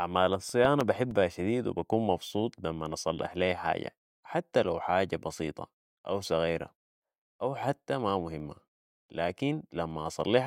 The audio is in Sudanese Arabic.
اعمال الصيانة بحبها شديد و بكون مبسوط لمن اصلح لي حاجة ، حتى لو حاجة بسيطة أو سغيرة أو حتى ما مهمة لكن لما الصلحها